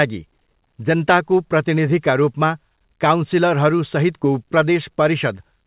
लागि जनताको प्रतिनिधिका रूपमा काउन्सिलरहरू सहितको 'प्रदेश परिषद'